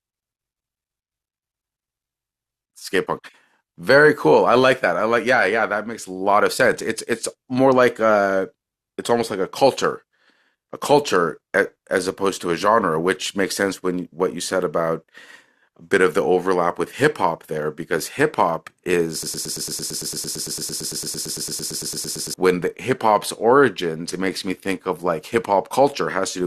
Skate punk. Very cool. I like that. I like yeah, yeah, that makes a lot of sense. It's it's more like uh it's almost like a culture a culture as opposed to a genre, which makes sense when what you said about a bit of the overlap with hip hop there, because hip hop is when the hip hop's origins, it makes me think of like hip hop culture has to do